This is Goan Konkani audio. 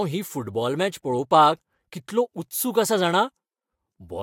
ही फुटबॉल मॅच पळोवपाक कितलो उत्सूक आसा जाणा?